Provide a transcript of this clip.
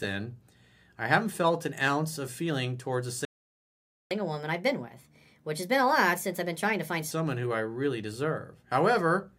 then, I haven't felt an ounce of feeling towards a single woman I've been with, which has been a lot since I've been trying to find someone who I really deserve. However,